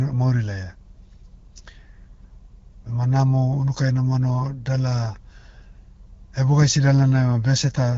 mauri laia. Bema namo unukai nama noho, dala, hebogahisi dalana eva bese ta,